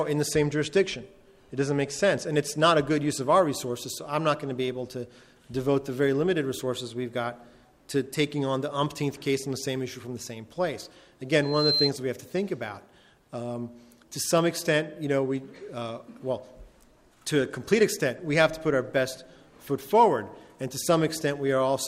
in the same jurisdiction? It doesn't make sense. And it's not a good use of our resources, so I'm not going to be able to devote the very limited resources we've got to taking on the umpteenth case on the same issue from the same place. Again, one of the things we have to think about. Um, to some extent, you know, we, uh, well, to a complete extent, we have to put our best foot forward. And to some extent, we are also